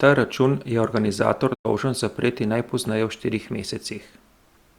Ta račun je organizator dolžan zapreti najpozneje v štirih mesecih.